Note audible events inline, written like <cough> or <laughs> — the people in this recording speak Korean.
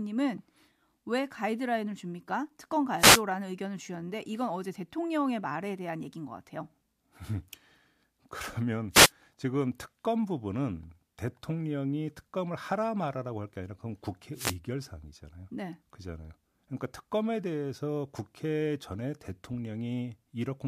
왜 가이드라인을 줍니까? 특권 가야죠. 라는 의견을 주셨는데, 이건 어제 대통령의 말에 대한 얘기인 것 같아요. <laughs> 그러면 지금 특검 부분은 대통령이 특검을 하라 말하라고할 게 아니라 그건 국회 의결사항이잖아요. 네. 그잖아요. 그러니까 특검에 대해서 국회 전에 대통령이